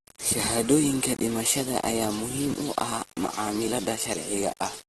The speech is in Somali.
Shahaadooyinka dhimashada ayaa muhiim u ah macaamilada sharciga ah.